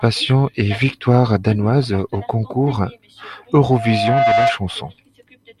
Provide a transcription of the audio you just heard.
et victoire danoise au Concours Eurovision de la chanson.